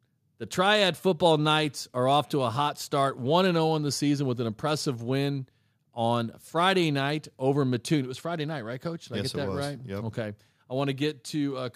The Triad Football Knights are off to a hot start, 1 0 on the season with an impressive win on Friday night over Mattoon. It was Friday night, right, Coach? Did yes, I get that right? Yep. Okay. I want to get to uh,